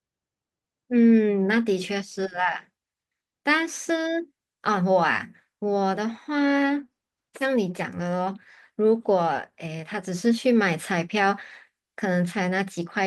嗯，那的确是啦。但是啊，我啊，我的话，像你讲的咯，如果诶，他只是去买彩票，可能才那几块